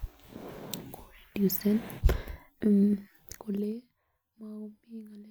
ako reducecen kole mokomji ngalek